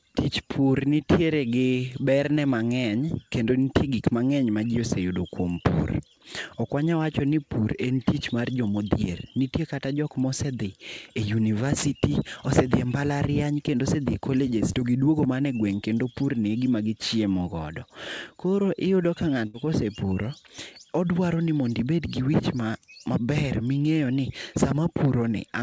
Tich pur nitiere gi berne mangeny kendo nitie gik mangeny ma ji oseyudo kuom pur. Ok wanyal wacho ni pur en tich mar joma odhier. Nitie kata jokma osedhi e university, osedhi e mbalariany kendo osedhi e [sc]college to giduogo mana e gwenge kendo pur ni egima gichiemo godo. Koro iyudo ka ngato osepuro odwaro ni ibed gi wich maber mingeyoni sama apuroni